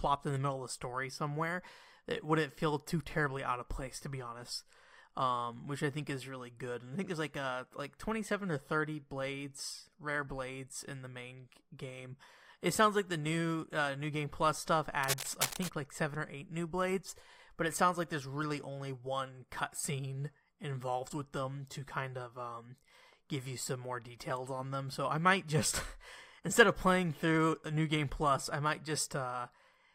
plopped in the middle of the story somewhere, it wouldn't feel too terribly out of place, to be honest. Um, which I think is really good. And I think there's like uh like 27 or 30 blades, rare blades in the main game. It sounds like the new uh, new game plus stuff adds I think like seven or eight new blades, but it sounds like there's really only one cutscene involved with them to kind of um, give you some more details on them. So I might just instead of playing through a new game plus, I might just uh,